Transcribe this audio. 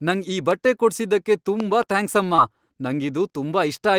ನಂಗ್ ಈ ಬಟ್ಟೆ ಕೊಡ್ಸಿದ್ದಕ್ಕೆ ತುಂಬಾ ಥ್ಯಾಂಕ್ಸ್ ಅಮ್ಮ! ನಂಗಿದು ತುಂಬಾ ಇಷ್ಟ